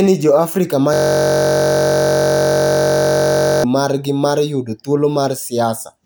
ni jo Afrika ma margi mar yudo thuolo mar siasa.